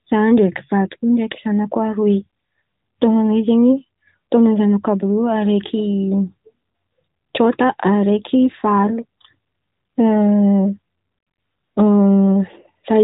zah ndraiky vadiko ndraiky zanako aroe. Taon̈an̈ay zen̈y, taon̈any zanako àby rô araiky tsôta, araiky valo, zah